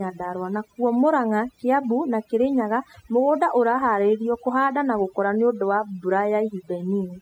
Nyandarua nakuo Muranga, Kiambu, na Kirinyaga mũgũnda ũraharĩrio na kũhanda na gũkũra nĩũndũ wa mbura ya ihinda inini